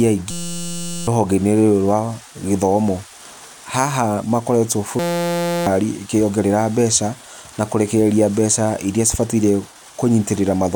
aingĩ rũhongeinĩ rũrũ rwa gĩthomo, haha makoretwe thirikari ĩkĩongerera mbeca na kũrĩkĩrĩrĩa mbeca iria cibataire kũnyitĩrĩra